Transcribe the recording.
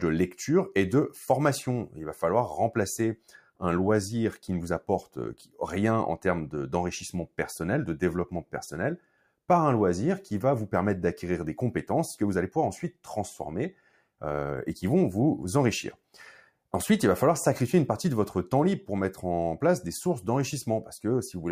de lecture et de formation. Il va falloir remplacer un loisir qui ne vous apporte euh, rien en termes d'enrichissement personnel, de développement personnel, par un loisir qui va vous permettre d'acquérir des compétences que vous allez pouvoir ensuite transformer euh, et qui vont vous enrichir. Ensuite, il va falloir sacrifier une partie de votre temps libre pour mettre en place des sources d'enrichissement, parce que si vous voulez